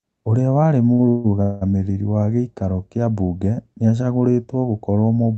ũria wari mũrũgamiriri wa giikaro kia buge niashagũritwo gũkorwo